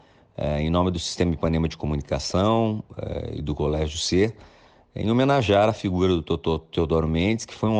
uh, em nome do Sistema Ipanema de Comunicação e do Colégio C, em homenagear a figura do Dr. Teodoro Mendes, que foi um